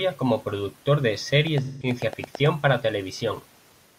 como productor de series ciencia ficción para televisión.